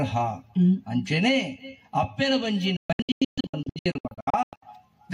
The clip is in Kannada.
ಅಂಚೆನೆ ಅಪ್ಪೆನ ಬಂಜಿನ ಬಂಜಿಯಿಂದ ಪನ್ಪುಜೇರು ಮಗ